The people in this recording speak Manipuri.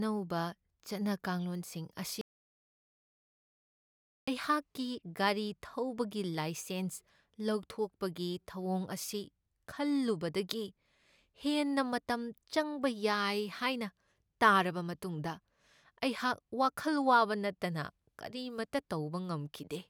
ꯑꯅꯧꯕ ꯆꯠꯅ ꯀꯥꯡꯂꯣꯟꯁꯤꯡ ꯑꯁꯤꯅ ꯑꯩꯍꯥꯛꯀꯤ ꯒꯥꯔꯤ ꯊꯧꯕꯒꯤ ꯂꯥꯏꯁꯦꯟꯁ ꯂꯧꯊꯣꯛꯄꯒꯤ ꯊꯧꯑꯣꯡ ꯑꯁꯤ ꯈꯜꯂꯨꯕꯗꯒꯤ ꯍꯦꯟꯅ ꯃꯇꯝ ꯆꯪꯕ ꯌꯥꯏ ꯍꯥꯏꯅ ꯇꯥꯔꯕ ꯃꯇꯨꯡꯗ ꯑꯩꯍꯥꯛ ꯋꯥꯈꯜ ꯋꯥꯕ ꯅꯠꯇꯅ ꯀꯔꯤꯃꯇ ꯇꯧꯕ ꯉꯝꯈꯤꯗꯦ ꯫